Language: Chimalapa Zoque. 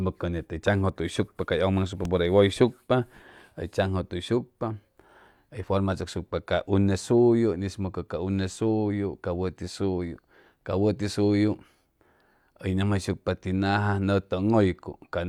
mʉcʉ nete tzanjʉtuyshucpa ca ʉgmaŋshucpa bʉra hʉy wʉyshucpa hʉy hʉy tzanjʉtuyshucpa hʉy formachʉcsucpa ca une suyu ʉn hiz mʉcʉ ca une suyu ca wʉti suyu ca wʉti suyu hʉy nʉmjayshucpa tinaja nʉ tʉŋhʉycuy ca